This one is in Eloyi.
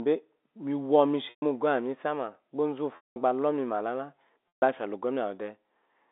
miwo misha ba ugɔmi isama gba ozufo wo alɔmima lala mi lafia la ugɔmi awude